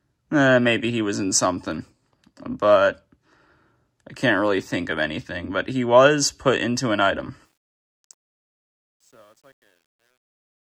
Eh, maybe he was in something, but I can't really think of anything. But he was put into an item. So it's like a very